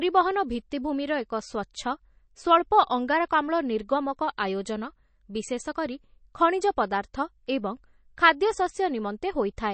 ପରିବହନ ଭିତ୍ତିଭୂମିର ଏକ ସ୍ୱଚ୍ଛ, ସ୍ୱଳ୍ପ ଅଙ୍ଗାରକାମ୍ଳ ନିର୍ଗମକ ଆୟୋଜନ, ବିଶେଷ କରି ଖଣିଜ ପଦାର୍ଥ ଏବଂ ଖାଦ୍ୟଶସ୍ୟ ନିମନ୍ତେ ହୋଇଥାଏ